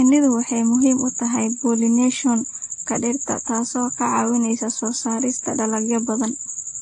Shinnidu waxay muhiim u tahay pollination-ka dhirta, taasoo ka caawisa soo saarista dalagyo badan.